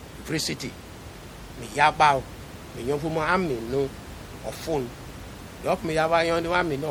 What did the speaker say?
ivresete miyaw baw mi nyon ivon amin nu ofun ndo oknu miyaw baw nyon amin nu